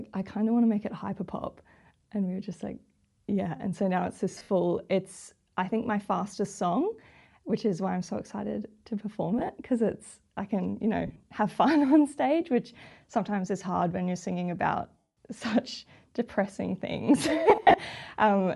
I kind of want to make it hyper pop, and we were just like, yeah. And so now it's this full. It's I think my fastest song which is why I'm so excited to perform it because it's I can you know have fun on stage, which sometimes is hard when you're singing about such depressing things. um,